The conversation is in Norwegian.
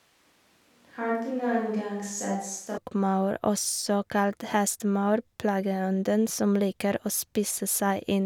Har du noen gang sett stokkmaur, også kalt hestemaur, plageånden som liker å spise seg inn